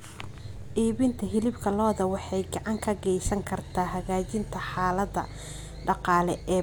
Iibinta hilibka lo'da waxay gacan ka geysan kartaa hagaajinta xaaladda dhaqaale ee